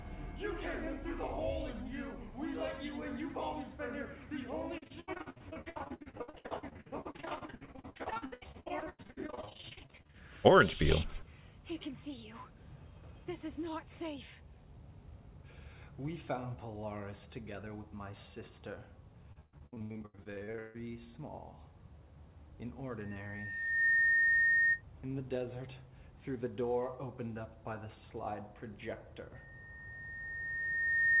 You came in through the hole in you! We let you in, you've always been here! The only true! A copy of a copy of a copy of a copy! Stop it! Orange peel! Shit! Orange peel. Shit. He can see you. This is not safe. We found Polaris together with my sister when we were very small, in ordinary, in the desert through the door opened up by the slide projector.